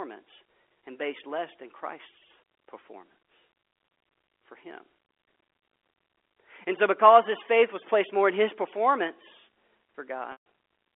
performance and based less than Christ's performance for him. And so, because his faith was placed more in his performance for God,